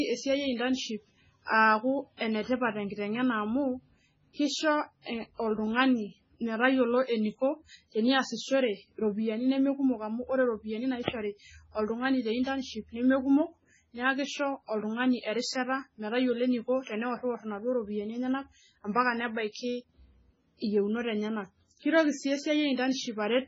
esiai e intaniship aaku ene tipat tenkiteng'ena amu kisho oltung'ani metayiolo eniko teniasishore iropiani neme kumok amu ore iropiani naishori oltung'ani te intaniship neme kumok, neeku kisho oltung'ani erishata metayiolo eniko teneoror inaduo ropiani enyenak mpaka nebaiki iyeunot enyenak. Kitoki sii esiai e intaniship aret